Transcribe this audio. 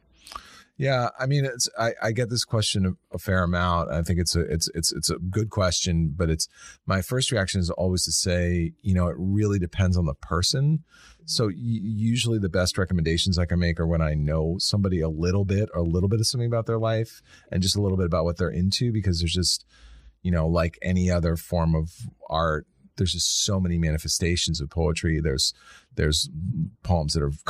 yeah, I mean, it's I, I get this question a, fair amount. I think it's a it's it's it's a good question, but it's my first reaction is always to say, you know, it really depends on the person. So y- usually the best recommendations I can make are when I know somebody a little bit or a little bit of something about their life and just a little bit about what they're into because there's just you know, like any other form of art, there's just so many manifestations of poetry. There's there's poems that are